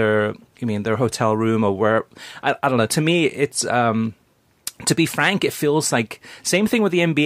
their I mean their hotel room or where I, I don't know to me it's um to be frank, it feels like same thing with the NBA